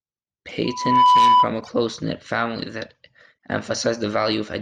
Payton came from a close knit family that emphasized the value of